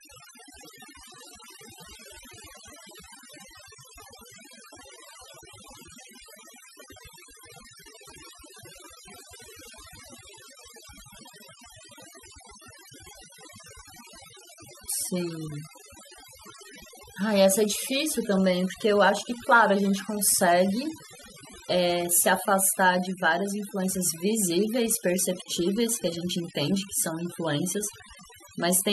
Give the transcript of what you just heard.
sim. Ah, essa é difícil também, porque eu acho que, claro, a gente consegue. é, se afastar de várias influências visíveis, perceptíveis, que a gente entende que são influências, mas tem